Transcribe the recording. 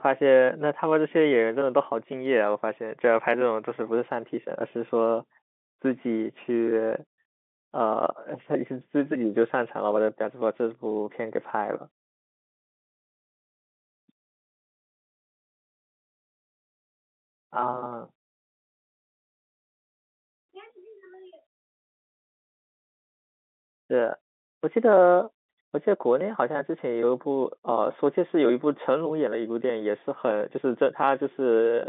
发现那他们这些演员真的都好敬业啊！我发现这要拍这种就是不是上替身，而是说自己去，呃，自自己就上场了，把这把这部片给拍了啊。是，我记得，我记得国内好像之前有一部，呃，说这是有一部成龙演了一部电影，也是很，就是这他就是